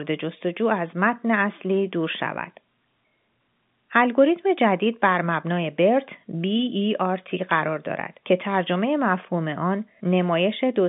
جستجو از متن اصلی دور شود. الگوریتم جدید بر مبنای برت BERT قرار دارد که ترجمه مفهوم آن نمایش دو